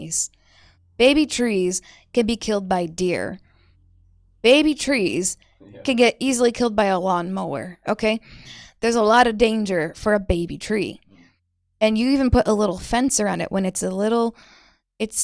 Baby trees can be killed by deer. Baby trees can get easily killed by a lawnmower, okay? There's a lot of danger for a baby tree. And you even put a little fence around it when it's a little it's